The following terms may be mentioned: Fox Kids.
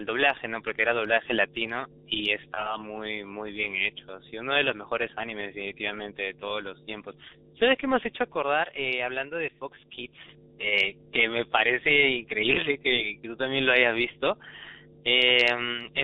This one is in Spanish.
doblaje, ¿no? Porque era doblaje latino y estaba muy, muy bien hecho. Sí, uno de los mejores animes definitivamente de todos los tiempos. ¿Sabes qué me has hecho acordar? Eh, hablando de Fox Kids, eh, que me parece increíble que, que tú también lo hayas visto. Em, en